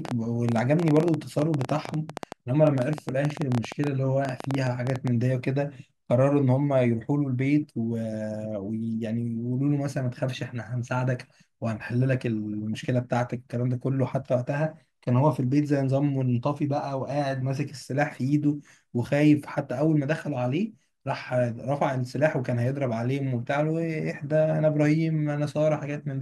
لك واللي عجبني برضو التصرف بتاعهم ان هم لما عرفوا في الاخر المشكله اللي هو واقع فيها حاجات من دي وكده قرروا ان هم يروحوا له البيت و- ويعني يقولوا له مثلا ما تخافش احنا هنساعدك وهنحل لك المشكله بتاعتك الكلام ده كله حتى وقتها كان هو في البيت زي نظام منطفي بقى وقاعد ماسك السلاح في ايده وخايف حتى اول ما دخلوا عليه راح رفع السلاح وكان هيضرب عليهم وبتاع له ايه اهدى انا ابراهيم انا ساره حاجات من